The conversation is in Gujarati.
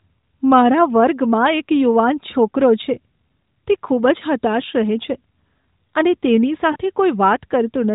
મારા વર્ગમાં એક યુવાન છોકરો છે, જે ખૂબ જ હતાશ રહે છે અને તેની સાથે કોઈ વાત કરતું